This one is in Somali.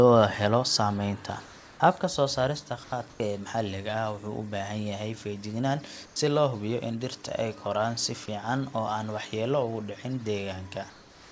loo helo saameynta. Habka soo saarista khatka ee maxalliga ah wuxuu u baahan yahay feejignaan si loo hubiyo in dhirta ay koraan si fiican oo aan waxyeello ugu dhicin deegaanka.